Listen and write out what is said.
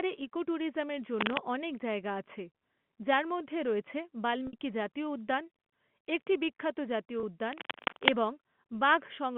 ইকোট্যুরিজমের জন্য অনেক জায়গা আছে, যার মধ্যে রয়েছে বাল্মীকি জাতীয় উদ্যান, একটি বিখ্যাত জাতীয় উদ্যান এবং বাঘ